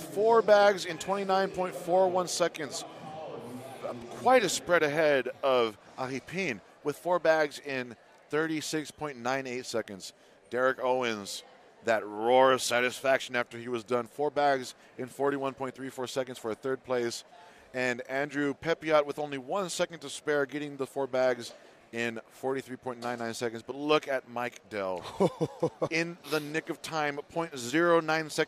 four bags in 29.41 seconds. Um, quite a spread ahead of Ahipin with four bags in 36.98 seconds. Derek Owens, that roar of satisfaction after he was done. Four bags in 41.34 seconds for a third place and Andrew Pepiot with only one second to spare, getting the four bags in 43.99 seconds. But look at Mike Dell in the nick of time, 0.09 seconds